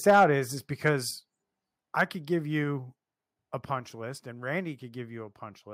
out is, is because I could give you a punch list and Randy could give you a punch